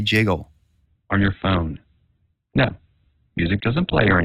jiggle on your phone. No, music doesn't play or